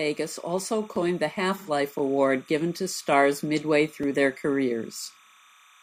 also coined the Half-Life Award given to stars midway through their careers.